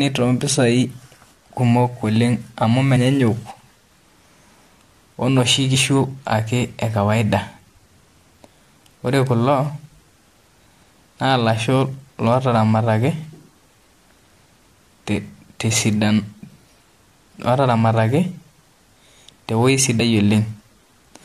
tompisai kumok oleng amu menyanyuk onoshi kishu ekawaida ore kulo na lasho otaramataki tewoi sidai oleng